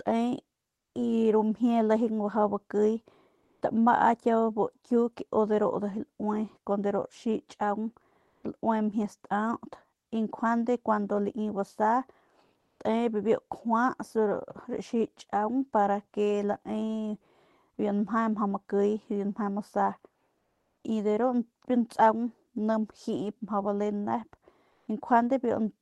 te y bijiy ru mjie lejeng mjau bakiy tama kiau bu kiuyk u de ru u laui de ru raxi tchiaung laui mjie staut y njuande cuando lai basa te bijiy biu kjuast ru raxi tchaung pa ke lae biu nmje mjau makiy biu nje masa y de ru npiu ntsaung ni jiip mjau bale nep njuande biu